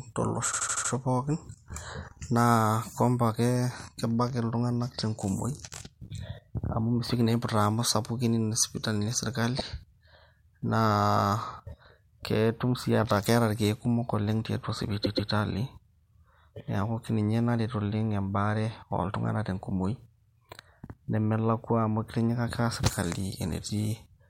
tolosho pookin naa kumbe ake kebak iltunganak tenkumoi, amu mesioki naa aiputa amu isapukin isipitalini esirkali, naa ketum sii ataa keeta irkeek kumok oleng tiatua sipitali. neeku ninye naret oleng ebaare ooltunganak te nkumoi .nemelakua amu itinyikaka sirkali